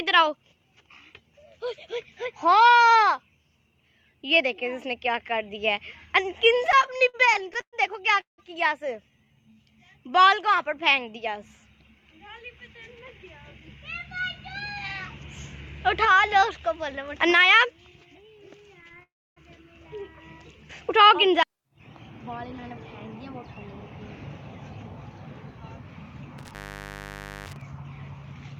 इधर आओ हाँ ये देखे जिसने क्या कर दिया है साहब अपनी बहन को देखो क्या किया से बॉल वहां पर फेंक दिया उठा लो उसको बोलो अनाया उठाओ गिंजा बॉल इन्होंने फेंक दिया वो उठा